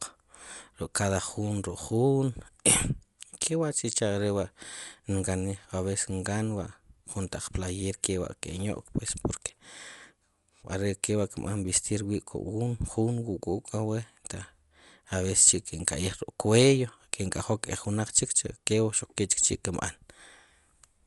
ku' cada jun, jun kewa', sicha' are' wa' k'an, a veces nk'anwa', jun taq playera kewa' ken yok pues porque are kewa' ken b'an vestir winb' kuk'wun jun wu kuken wa, a ces sichi' ke'n kayij ruk' cuello, ken kajok nk'ej wnaq kewa' xuq ke chikchi' kenb'an